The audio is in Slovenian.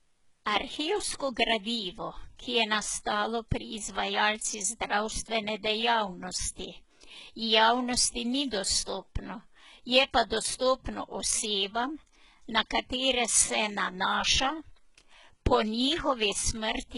Arhivsko gradivo, ki je nastalo pri izvajalcih zdravstvene dejavnosti, javnosti ni dostopno, je pa dostopno osebam, na katere se nanaša, po njihovi smrti